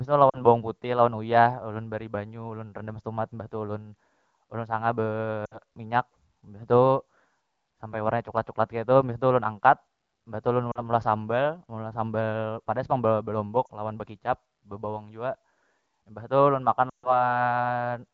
habis tu lawan bawang putih lawan uyah ulun bari banyu ulun rendam stumat mbah tu ulun- ulun sanga beminyak mbah tu sampai warnanya coklat- coklat kaitu bistu ulun angkat mbah tu ulun meulah sambal meulah sambal padas pang be belombok lawan bekicap bebawang jua mbah tu ulun makan lawan